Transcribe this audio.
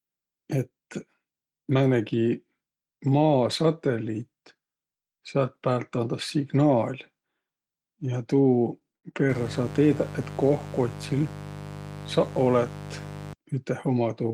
et määnegi Maa satõlliit, säält päält andas signaal. Ja tuu perrä saa teedäq, et koh kotsil sa olõt. Üteh uma tuu